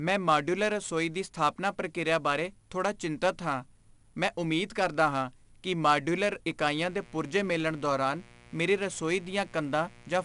ਮੈਂ ਮਾਡਯੂਲਰ ਰਸੋਈ ਦੀ ਸਥਾਪਨਾ ਪ੍ਰਕਿਰਿਆ ਬਾਰੇ ਥੋੜ੍ਹਾ ਚਿੰਤਤ ਹਾਂ। ਮੈਂ ਉਮੀਦ ਕਰਦਾ ਹਾਂ ਕਿ ਮਾਡਯੂਲਰ ਇਕਾਈਆਂ ਦੇ ਪੁਰਜੇ ਮੇਲਣ ਦੌਰਾਨ ਮੇਰੀ ਰਸੋਈ ਦੀਆਂ ਕੰਧਾਂ ਜਾਂ